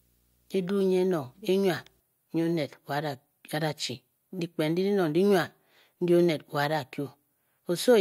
eduu nyi enong e nwa nyioned wa da chi, dyikpen ndi dinong di nwa ndi oned wo a da kyu adachi, Osowo